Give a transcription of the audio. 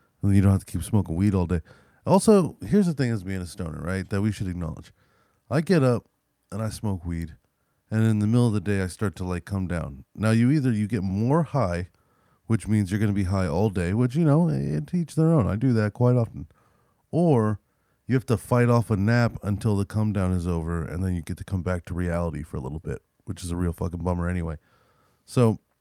and you don't have to keep smoking weed all day. Also, here's the thing as being a stoner, right? That we should acknowledge. I get up and I smoke weed, and in the middle of the day I start to like come down. Now you either you get more high, which means you're going to be high all day, which you know, it each their own. I do that quite often. Or you have to fight off a nap until the come down is over and then you get to come back to reality for a little bit, which is a real fucking bummer anyway. So